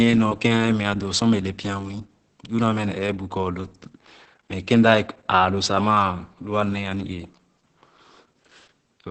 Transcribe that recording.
nyìe nor kém a wɛɛ meah doo sor m bee le pya nwiì lu nu a mɛ ne eebu kor lo tɔ̃ mɛ kèm mda ààlo sa maa iva nee and éé